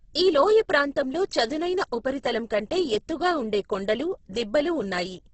ఈ లోయ ప్రాంతంలో చదునైన ఉపరితలం కంటే ఎత్తుగా ఉండే కొండలు, దిబ్బలు ఉన్నాయి.